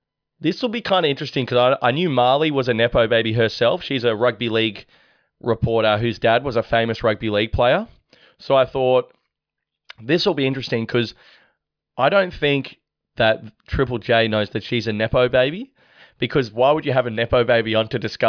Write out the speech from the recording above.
this will be kind of interesting because I, I, knew Marley was a Nepo baby herself. She's a rugby league reporter whose dad was a famous rugby league player. So I thought, this will be interesting because I don't think that Triple J knows that she's a Nepo baby because why would you have a Nepo baby on to discuss